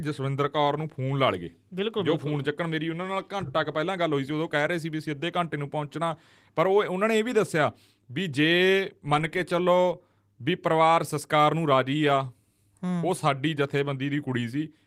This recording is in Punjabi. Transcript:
ਜਸਵਿੰਦਰ ਕੌਰ ਨੂੰ ਫੋਨ ਲਾ ਲਗੇ ਜੋ ਫੋਨ ਚੱਕਣ ਮੇਰੀ ਉਹਨਾਂ ਨਾਲ ਘੰਟਾ ਕ ਪਹਿਲਾਂ ਗੱਲ ਹੋਈ ਸੀ ਉਦੋਂ ਕਹਿ ਰਹੇ ਸੀ ਵੀ ਅਸੀਂ ਅੱਧੇ ਘੰਟੇ ਨੂੰ ਪਹੁੰਚਣਾ ਪਰ ਉਹ ਉਹਨਾਂ ਨੇ ਇਹ ਵੀ ਦੱਸਿਆ ਵੀ ਜੇ ਮੰਨ ਕੇ ਚੱਲੋ ਵੀ ਪਰਿਵਾਰ ਸੰਸਕਾਰ ਨੂੰ ਰਾਜੀ ਆ ਉਹ ਸਾਡੀ ਜਥੇਬੰਦੀ ਦੀ ਕੁੜੀ ਸੀ